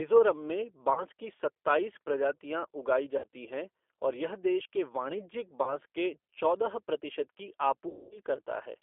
मिज़ोरम में बाँस की सत्ताईस प्रजातियाँ उगाई जाती हैं और यह देश के वाणिज्यिक बाँस के चौदह प्रतिशत की आपूर्ति करता है।